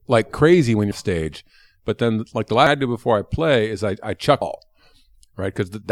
like crazy when stage. But then, like the last I do before I play is I, I chuck all, right? Because th-